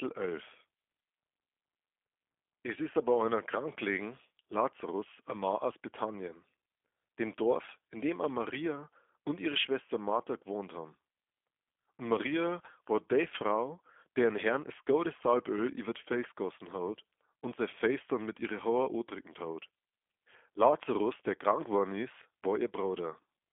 11 Es ist aber einer krank gelegen, Lazarus, am Mar aus Bethanien, dem Dorf, in dem am Maria und ihre Schwester Martha gewohnt haben. Und Maria war die Frau, deren Herrn es golde Salböl über das Face gossen hat und sein Face dann mit ihre Haare antrickend hat. Lazarus, der krank geworden ist, war ihr Bruder.